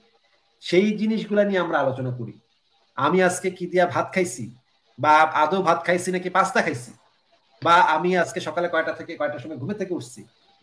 সেই জিনিসগুলা নিয়ে আমরা আলোচনা করি আমি আজকে কি দিয়া ভাত খাইছি বা আদৌ ভাত খাইছি নাকি পাস্তা খাইছি বা আমি আজকে সকালে কয়টা থেকে কয়টার সময় ঘুমে থেকে উঠছি